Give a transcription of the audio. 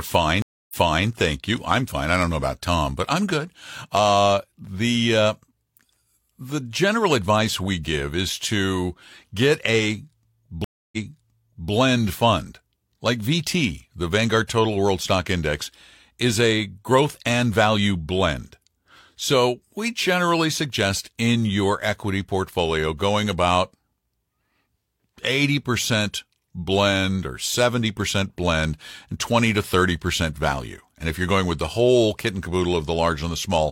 fine, thank you. I'm fine. I don't know about Tom, but I'm good. Uh, the uh, the general advice we give is to get a blend fund like VT, the Vanguard Total World Stock Index, is a growth and value blend. So we generally suggest in your equity portfolio going about 80% blend or 70% blend and 20 to 30% value and if you're going with the whole kit and caboodle of the large and the small,